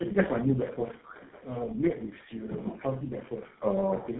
that's that's my new breakfast err milk with cereal healthy breakfast I think